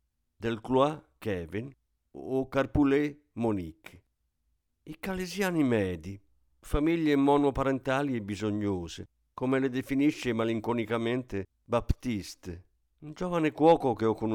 Delclois, Kevin, o Carpoulet, Monique. I calesiani medi famiglie monoparentali e bisognose, come le definisce malinconicamente Baptiste, un giovane cuoco che ho